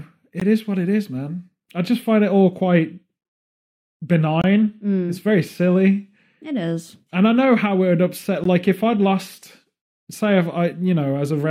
it is what it is, man. I just find it all quite benign. Mm. It's very silly. It is. And I know how it would upset. Like if I'd lost, say, if I, you know, as a